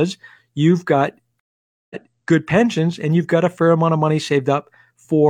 you've got good pensions and you've got a fair amount of money saved up for